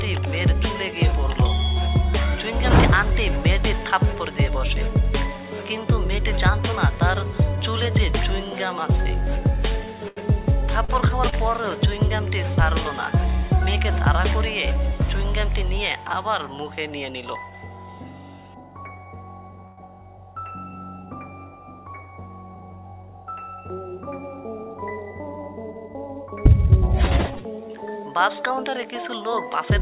মেয়ের চুলে গিয়ে পড়লো চুইংগামটি আনতে মেয়েটি থাপ্পড় দিয়ে বসে কিন্তু মেয়েটি জানতো না তার চুলে যে চুইংগাম আছে থাপ্পড় খাওয়ার পরেও চুইংগামটি সারল না মেয়েকে তাড়া করিয়ে চুইংগামটি নিয়ে আবার মুখে নিয়ে নিল বাস কাউন্টারে কিছু লোক বাসের